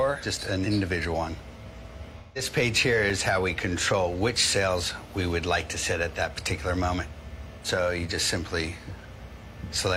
or just an individual one. This page here is how we control which sails we would like to set at that particular moment. So you just simply select